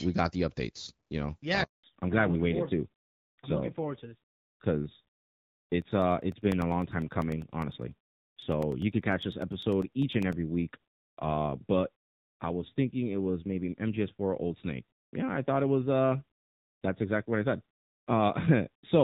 we got the updates, you know. Uh, yes. Uh, I'm glad I'm we waited forward. too. So, I'm looking forward to this. Cause it's uh it's been a long time coming, honestly. So you could catch this episode each and every week. Uh but I was thinking it was maybe MGS4 Old Snake. Yeah, I thought it was uh that's exactly what I said. Uh, so,